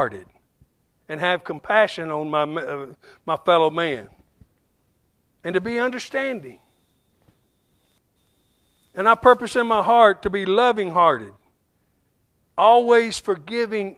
and have compassion on my, uh, my fellow man, and to be understanding. And I purpose in my heart to be loving hearted, always forgiving